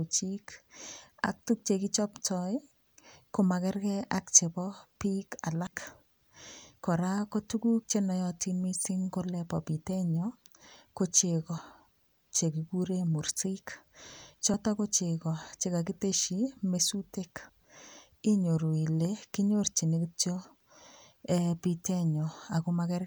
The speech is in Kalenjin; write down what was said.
isochiik ak tukchekichaptai komakergei ak chebo biik alak. Kora ko tuguuk chenaatin mising en bitenyo ko chego chekikure mursik choto ko chego chekakiteshi mesutik inyoru ile kinyorchini kityo bitenyo akomakerge